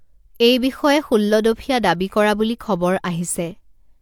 এই বিষয়ে ষোল্লদফীয়া দাবী কৰা বুলি খবৰ আহিছে